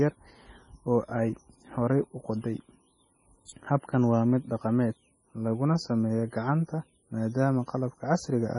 yar oo ay horey u qoday. Habkan waa mid dhaqameed, laguna sameeyaa gacanta maadaama qalab casri